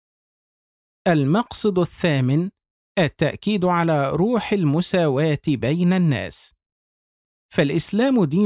المقصد الثامن التاكيد على روح المساواه بين الناس فالاسلام دين